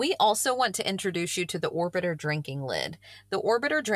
We also want to introduce you to the Orbiter drinking lid. The Orbiter